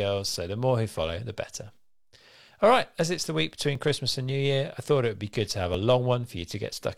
girls, so the more who follow, the better. All right, as it's the week between Christmas and New Year, I thought it would be good to have a long one for you to get stuck